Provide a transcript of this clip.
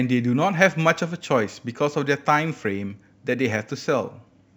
and they do not have much of a choice because of their time frame that they have to sell